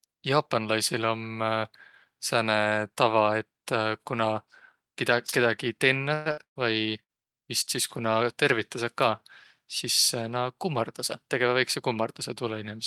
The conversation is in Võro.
Jaapanlaisil om sääne tava, et ku na kedägi tennäseq vai vist sis, ku na tervitäseq ka, sis naaq kummardasõq, tegeväq väikse kummardusõ toolõ inemisele.